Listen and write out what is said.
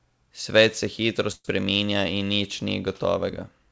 Svet se hitro spreminja in nič ni gotovega.